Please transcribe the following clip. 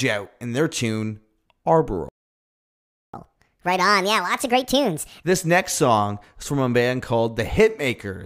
Out and their tune Arboreal. Right on. Yeah, lots of great tunes. This next song is from a band called The Hitmakers,